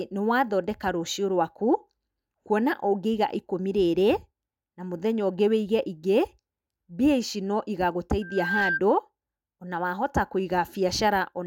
nĩ wathondeka rũcio rwaku, kuona ũngĩiga ikũmi rĩrĩ, na mũthenya ũngĩ wĩige ingĩ, mbia ici no igagũteithia handũ, na wahota kũiga biacara